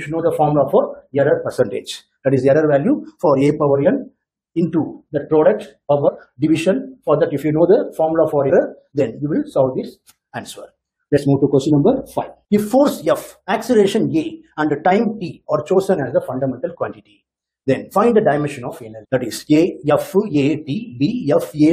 should know the formula for error percentage. That is error value for A power N into the product over division for that if you know the formula for error then you will solve this answer let's move to question number five if force F, acceleration A and time T are chosen as a fundamental quantity, then find the dimension of NL. That is A, F, A, T, B, F, A,